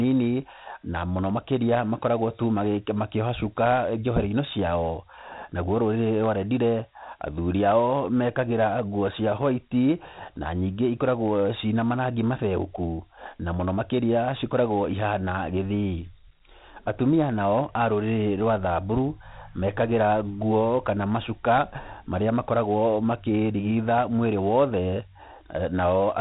nini na mũno makĩria makoragwo tu makĩoha cuka njohero-inĩ ciao, naguo rũrĩrĩ rwa Rendile, athuri ao mekagĩra nguo cia hwaiti, na nyingĩ ikoragwo ciĩ na marangi matheũku, na mũno makĩria cikoragwo ihana gĩthii. Atumia nao a rũrĩrĩ rwa Thamburu mekagĩra nguo kana macuka marĩa makoragwo makĩĩrigitha mwĩrĩ wothe, nao